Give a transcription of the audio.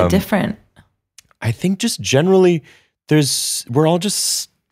um, different? I think just generally there's we're all just